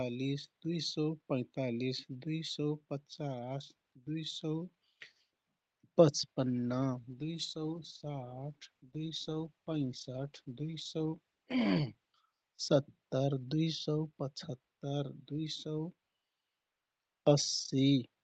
चालिस, दुइसौ पैतालिस, दुइसौ पचास, दुइसौ पचपन, दुइसौ साठ, दुइसौ पैसठ, दुइसौ सत्तर, दुइसौ पछत्तर, दुइसौ असी,